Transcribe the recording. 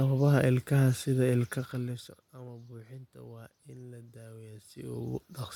Sababaha ilko sida ilko qallafsan ama buuxinta waa in la daweeyaa sida ugu